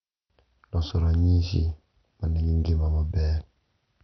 Loso ranyisi ma nigi ngima maber.